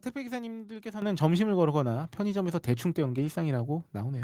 택배 기사님들께서는 점심을 거르거나 편의점에서 대충 때운 게 일상이라고 나오네요.